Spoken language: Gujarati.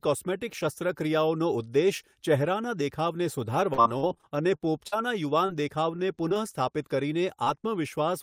કોસ્મેટિક શસ્ત્રક્રિયાઓનો ઉદ્દેશ ચહેરાના દેખાવને સુધારવાનો અને પોપચાના યુવાન દેખાવને પુનઃસ્થાપિત કરીને આત્મવિશ્વાસ